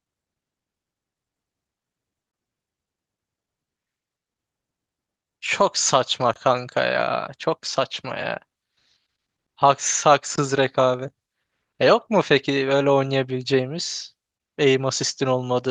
Çok saçma kanka ya. Çok saçma ya. Haksız haksız rekabet. E yok mu peki böyle oynayabileceğimiz? Aim assist'in olmadığı.